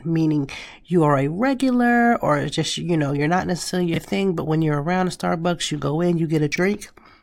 meaning you are a regular or just, you know, you're not necessarily your thing, but when you're around a Starbucks, you go in, you get a drink